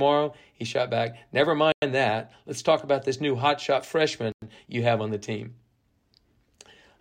tomorrow. He shot back. Never mind that. Let's talk about this new hotshot freshman you have on the team.